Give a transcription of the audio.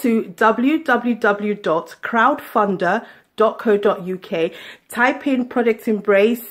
to www.crowdfunder.co.uk, type in Project Embrace